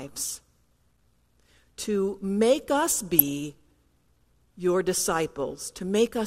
lives to make us be your disciples, to make us